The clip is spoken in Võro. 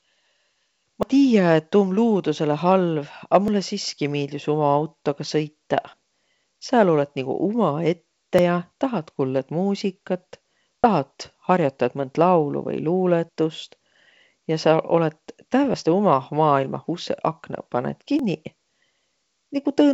Ma tiiä, et tuu om luudusõlõ halv, a mullõ siski miildüs uma autoga sõitaq. Sää olõt nigu umaette ja, tahat, kullõt muusikat, tahat, har'otat mõnt laulu vai luulõtust ja sa olõt tääveste umah maailmah. Ussõq-aknõq panõt kinniq – nigu tõõnõ